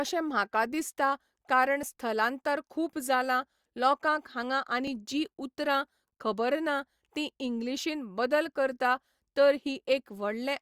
अशें म्हाका दिसता कारण स्थलांतर खूब जालां लोकांक हांगा आनी जी उतरां खबर ना तीं इंग्लिशीन बदल करता तर ही एक व्हडले